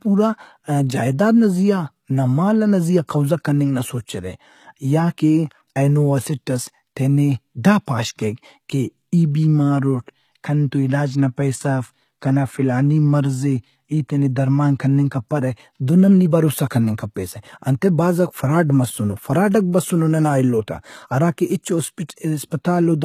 پورا جائیداد نا زیا، نا مال ئنا زیا قوضہ کننگ نا سوچِرہ۔ یا کہ اینو اسٹ ئس دا پاش کیک کہ ای بیمار اُٹ کن تو علاج نا پیسہ اف۔ کنے فلانی مرض اے۔ ای تینے درمان کننگ کپرہ۔ دہن ہم نی بھروسہ کننگ کپیسہ۔ انتئے بھازاک فراڈ مسنو۔ فراڈاک بسنوننا ایلوتا۔ ہراکہ ہچو ہاسپٹہ- ہسپتال و